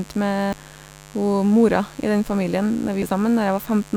kjent med hun mora i den familien når vi sammen når jeg var femten